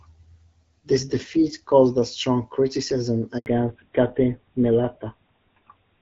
This defeat caused a strong criticism against Gattamelata.